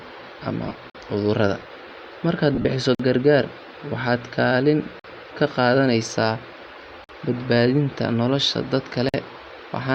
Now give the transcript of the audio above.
ama cudurrada. Markaad bixiso gargaar waxaad kaalin ka qaadaneysaa badbaadinta nolosha dad kale waxaana